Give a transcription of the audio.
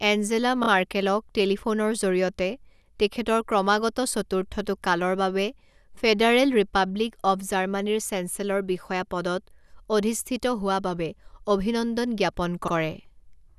Angela মাৰ্কেলক টেলিফোনৰ জৰিয়তে তেখেতৰ ক্ৰমাগত চতুৰ্থটো কালৰ বাবে ফেডাৰেল ৰিপাব্লিক অব জাৰ্মানীৰ চেঞ্চেলৰ বিষয়া পদত অধিষ্ঠিত হোৱা বাবে অভিনন্দন জ্ঞাপন কৰে।